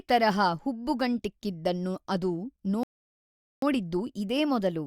ತರಹ ಹುಬ್ಬುಗಂಟಿಕ್ಕಿದ್ದನ್ನು ಅದು ನೋಡಿದ್ದು ಇದೇ ಮೊದಲು.